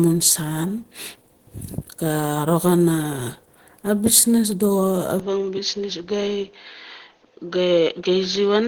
amun saan ka roxin a businis dox avang businis gai izi pana